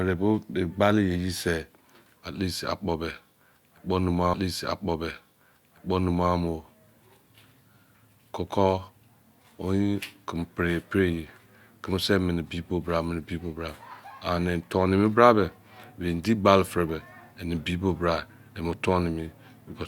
ware bo egbale yerin se at least akpo me kpo numughan koko oyein keme preye preye, keme se mene be bo bra be bo bra am ton ne me bra me mdi gbale fere me ane bi bo bra emo ton nimi